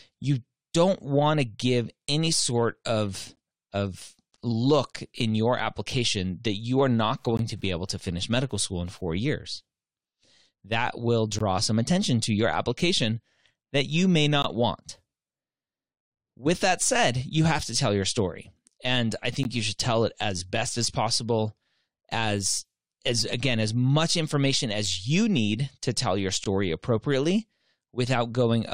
You don't want to give any sort of of look in your application that you are not going to be able to finish medical school in 4 years. That will draw some attention to your application that you may not want. With that said, you have to tell your story. And I think you should tell it as best as possible, as as again as much information as you need to tell your story appropriately without going